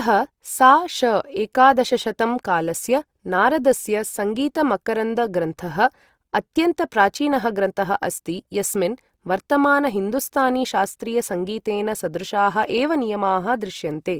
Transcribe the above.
सा.श.एकादशशतं कालस्य नारदस्य सङ्गीतमकरन्द ग्रन्थः, अत्यन्तप्राचीनः ग्रन्थः अस्ति यस्मिन् वर्तमान हिन्दुस्तानी शास्त्रीय सङ्गीतेन सदृशाः एव नियमाः दृश्यन्ते।